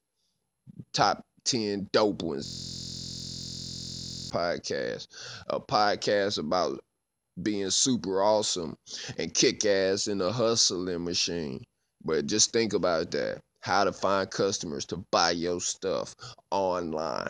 top 10 dope ones. podcast. A podcast about being super awesome and kick ass in a hustling machine. But just think about that. How to find customers to buy your stuff online.